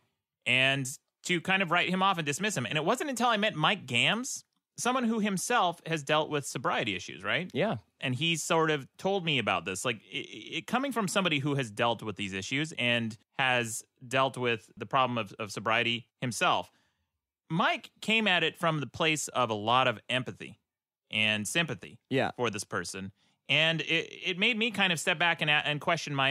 And to kind of write him off and dismiss him. And it wasn't until I met Mike Gamms, someone who himself has dealt with sobriety issues, right? Yeah. And he sort of told me about this. Like, it, it, coming from somebody who has dealt with these issues and has dealt with the problem of, of sobriety himself. Mike came at it from the place of a lot of empathy and sympathy yeah. for this person. And it, it made me kind of step back and, and question my